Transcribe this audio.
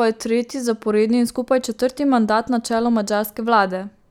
tretji zaporedni in skupaj četrti mandat na čelu madžarske vlade.